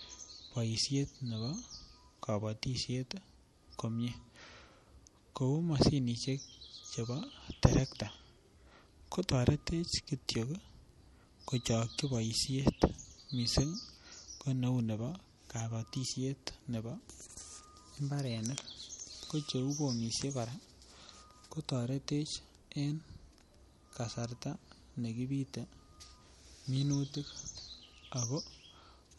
boisiet nebo kabatisiet komie kou mashinisiek chebo terekta ko toretech Kityo kochokyi boisiet mising ko neu nebo kabatisiet nebo mbarenik ko cheu bomisiek kora kotoretech en kasarta ne kibite minutik ako